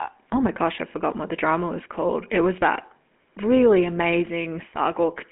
oh my gosh, I've forgotten what the drama was called. It was that really amazing sageuk